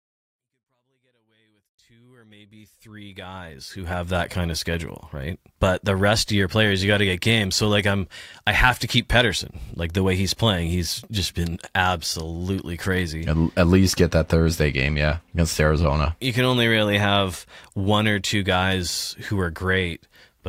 you could probably get away with two or maybe three guys who have that kind of schedule, right? But the rest of your players, you got to get games. So like I'm, I have to keep Pettersson like the way he's playing. He's just been absolutely crazy. At, at least get that Thursday game, yeah, against Arizona. You can only really have one or two guys who are great,